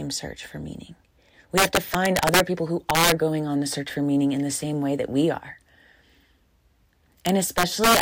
search for meaning. We have to find other people who are going on the search for meaning in the same way that we are. And especially